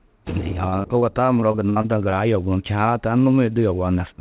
Aa luga taa muro gunna unda ŋgaa yobuũ či. Aã tani numi-ĩ du yobaar nar.